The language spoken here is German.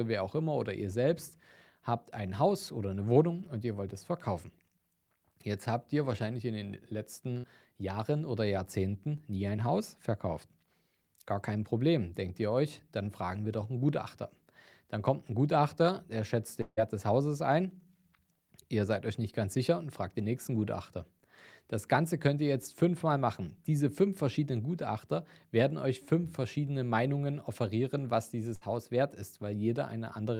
wer auch immer oder ihr selbst, habt ein Haus oder eine Wohnung und ihr wollt es verkaufen. Jetzt habt ihr wahrscheinlich in den letzten Jahren oder Jahrzehnten nie ein Haus verkauft. Gar kein Problem, denkt ihr euch, dann fragen wir doch einen Gutachter. Dann kommt ein Gutachter, der schätzt Wert des Hauses ein. Ihr seid euch nicht ganz sicher und fragt den nächsten Gutachter. Das Ganze könnt ihr jetzt fünfmal machen. Diese fünf verschiedenen Gutachter werden euch fünf verschiedene Meinungen offerieren, was dieses Haus wert ist, weil jeder eine andere